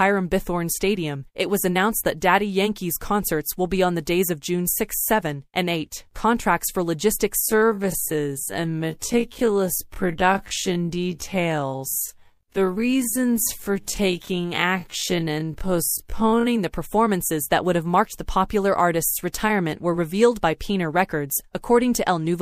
Hiram Bithorn Stadium, it was announced that Daddy Yankee's concerts will be on the days of June 6, 7, and 8. Contracts for logistics services and meticulous production details the reasons for taking action and postponing the performances that would have marked the popular artist's retirement were revealed by Piener Records, according to El Nuevo